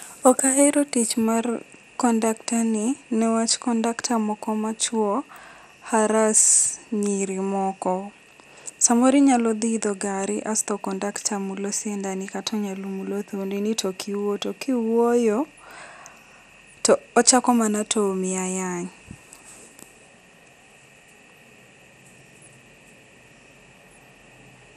Ok ahero tich mar conductor ni ne wach conductor moko machuo harass nyiri moko. Samoro inyalo dhi iidho gari asto conductor mulo siendani kata onyalo mulo thundi ni to ok iwuo, to kiwuoyo, to ochako mana tomi ayany.